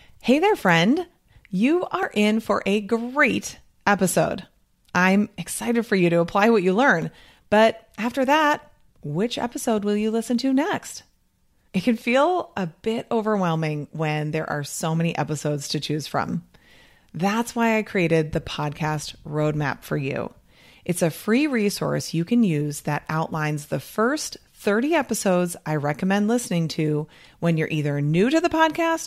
Hey there, friend. You are in for a great episode. I'm excited for you to apply what you learn. But after that, which episode will you listen to next? It can feel a bit overwhelming when there are so many episodes to choose from. That's why I created the podcast roadmap for you. It's a free resource you can use that outlines the first 30 episodes I recommend listening to when you're either new to the podcast